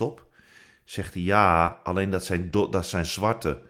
stop. Zegt hij, ja, alleen dat zijn, dat zijn zwarte.